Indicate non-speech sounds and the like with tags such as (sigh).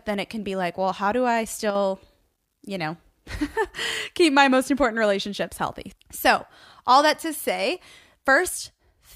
then it can be like, well, how do I still, you know, (laughs) keep my most important relationships healthy? So, all that to say, first